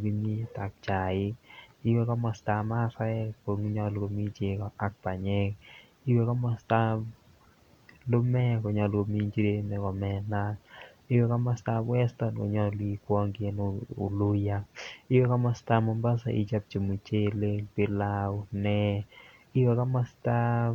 kimnyet ak chaik, iwee komostab masaek konyolu komii cheko ak banyek, iwee komostab lumek konyolu komii njirenik omena, iwee komostab western konyolu ikwongi en uluya, iwee komostab Mombasa ichopchi muchelek, bilau, nee, iwee komostab